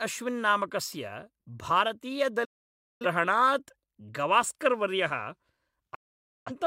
अश्विन् नामकस्य भारतीयदले अग्रहणात् गवास्कर्वर्यः अत्यन्तं